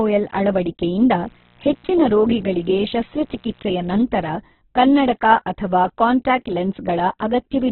IOL ಅಳವಡಿಕೆಯಿಂದ ಹೆಚ್ಚಿನ ರೋಗಿಗಳಿಗೆ ಶಸ್ತ್ರಚಿಕಿತ್ಸೆಯ ನಂತರ ಕನ್ನಡಕ ಅಥವಾ ಕಾಂಟ್ಯಾಕ್ಟ್ ಲೆನ್ಸ್‌ಗಳ ಅಗತ್ಯವಿರುವುದಿಲ್ಲ